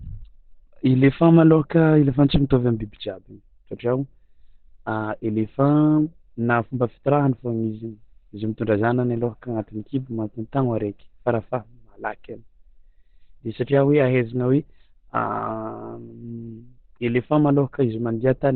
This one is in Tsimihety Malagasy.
Elefan malaohaka, elefan tsy mitôvy amin'ny biby jiabigny satria o elefaan na fomba fitirahany fogna izigny, izy mitondra zanany alaohaka agnatiny kibony agnatiny taogno araiky farafahamalakiny de satria hoe ahaizagna hoe elefan malôhaka izy mandià an-tany